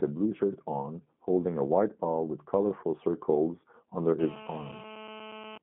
a blue shirt on holding a white ball with colorful circles under his arm.